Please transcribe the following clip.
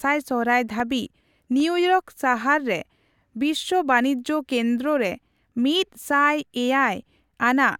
ᱫᱟᱥᱟᱭᱼᱥᱚᱦᱨᱟᱭ ᱫᱷᱟᱹᱵᱤᱡ ᱱᱤᱭᱤᱭᱚᱨ ᱥᱟᱦᱟᱨ ᱨᱮ ᱵᱤᱥᱥᱚ ᱵᱟᱱᱤᱡᱡᱚ ᱠᱮᱱᱫᱚᱨᱚ ᱑᱐᱗ ᱟᱱᱟᱜ